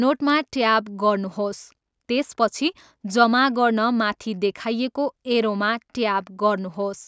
छनोटमा ट्याप गर्नुहोस्, त्यसपछि जमा गर्न माथि देखाइएको एरोमा ट्याप गर्नुहोस्।